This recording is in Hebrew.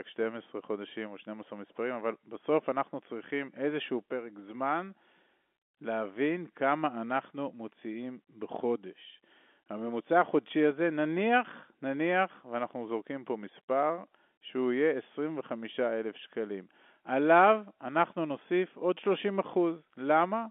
12 חודשים או 12 מספרים, אבל בסוף אנחנו צריכים איזשהו פרק זמן להבין כמה אנחנו מוציאים בחודש. הממוצע החודשי הזה, נניח, נניח, ואנחנו זורקים פה מספר, שהוא יהיה 25,000 שקלים. עליו אנחנו נוסיף עוד 30 אחוז. למה?